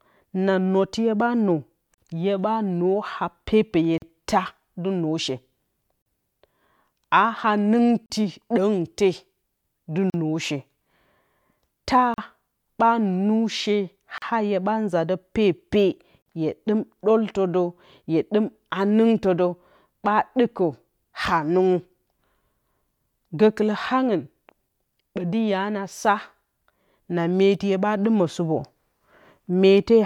Nan nutiye banu hyeɓa nǝha pepeye taa dɨ nǝshee aa hanɨngti dǝng te dɨ nǝshee, taa ɓa nushee haa hyeɓa nzadǝ pepe hye dɨm ɗoltǝ dǝ hye dɨm hanɨngtǝ dǝ ɓa ɗɨkǝ hanɨngu gǝkɨlǝ angɨn ɓa ɓoti ya na saa na meti hye ɓa ɗɨmǝ sɨpǝ mete